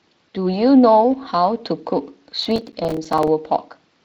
do you know how to cook Sweet and Sour Pork